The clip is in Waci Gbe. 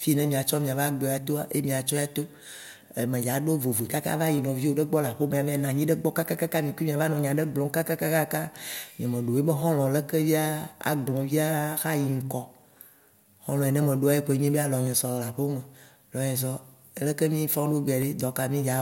Fiyi ne mìatsɔ mìaba gbe atoa ye miatsɔ ato. Me dza ɖo vovo kaka ava yi nɔviwó ɖe gbɔ le aƒeme kaka ava yi na nyi ɖe egbɔ kakakaka mikui mìava yi nɔ nyaɖe gblɔm kakakaka. Nye meɖo yebe xɔlɔ̃ ɖe leke via agblɔ̃ via axa yi ŋgɔ o. Xɔlɔ̃ yi ne meɖoa ye kpoe nye be alɔnyetɔ la aƒeme. Lɔnnyesɔ leke mìfɔ̃ ɖo gbea ɖe, dɔ ka mì dza